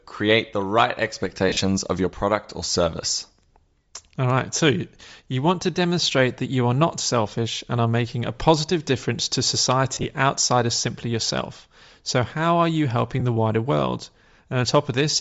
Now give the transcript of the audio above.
create the right expectations of your product or service. All right, so you want to demonstrate that you are not selfish and are making a positive difference to society outside of simply yourself. So, how are you helping the wider world? And on top of this,